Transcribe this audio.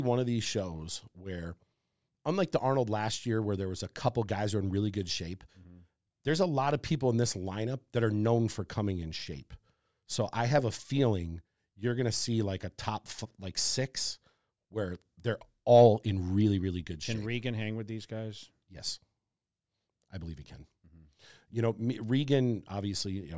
one of these shows where, unlike the Arnold last year, where there was a couple guys who are in really good shape, mm-hmm. there's a lot of people in this lineup that are known for coming in shape. So I have a feeling you're going to see like a top f- like six where they're all in really really good shape. Can Regan hang with these guys? Yes, I believe he can. Mm-hmm. You know, me, Regan obviously you know